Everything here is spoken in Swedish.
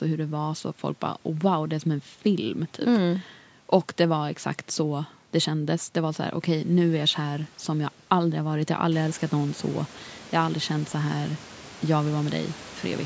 och hur det var så folk bara oh, wow, det är som en film. Typ. Mm. Och det var exakt så det kändes. Det var så här, okej okay, nu är jag så här som jag aldrig har varit. Jag har aldrig älskat någon så. Jag har aldrig känt så här. Jag vill vara med dig för